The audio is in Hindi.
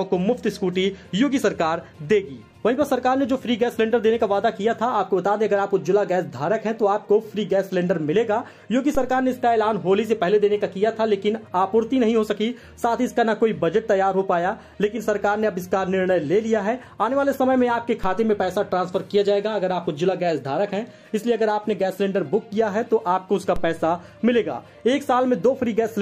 को मुफ्त स्कूटी योगी सरकार देगी वहीं पर सरकार ने जो फ्री गैस सिलेंडर देने का वादा किया था आपको बता दें अगर आप उज्ज्वला गैस धारक हैं तो आपको फ्री गैस सिलेंडर मिलेगा कि सरकार ने इसका ऐलान होली से पहले देने का किया था लेकिन आपूर्ति नहीं हो सकी साथ ही इसका ना कोई बजट तैयार हो पाया लेकिन सरकार ने अब इसका निर्णय ले लिया है आने वाले समय में आपके खाते में पैसा ट्रांसफर किया जाएगा अगर आप उज्ज्वला गैस धारक है इसलिए अगर आपने गैस सिलेंडर बुक किया है तो आपको उसका पैसा मिलेगा एक साल में दो फ्री गैस